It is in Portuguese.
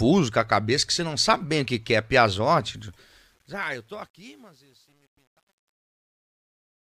com a cabeça, que você não sabe bem o que, que é Piazote. Ah, eu tô aqui, mas se me pintar outra coisa boa, também,